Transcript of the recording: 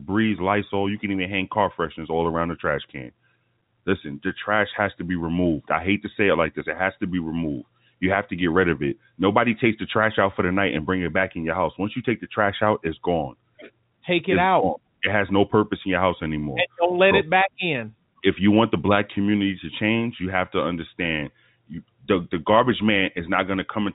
Febreze, Lysol. You can even hang car fresheners all around the trash can. Listen, the trash has to be removed. I hate to say it like this; it has to be removed. You have to get rid of it. Nobody takes the trash out for the night and bring it back in your house. Once you take the trash out, it's gone. Take it it's out. Gone. It has no purpose in your house anymore. And don't let it back in if you want the black community to change, you have to understand you, the, the garbage man is not going to come